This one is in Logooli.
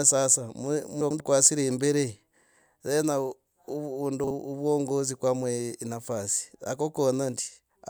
sasa mundu wa kwasira imberi yenya ovua, ovuongozi kwama nafasi yakukonya ndi